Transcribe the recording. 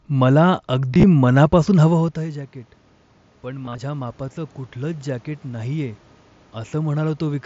मला अगदी मनापासून हवं होतं हे जॅकेट, पण माझ्या मापाचं कुठलंच जॅकेट नाहीये असं म्हणाला तो